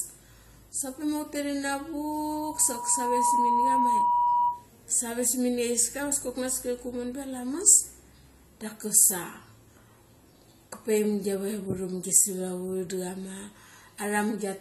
Sa pe ma utet inavuk, sok save simini aiska, ma askaiku uman bea lamas, da kasa ka vaemgi, kiawe puramgi sava ra ut dachama aramgi kiatet